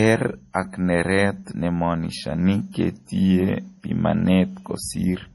Teer ak nereet nemonishani ketiye bimaneet kosiir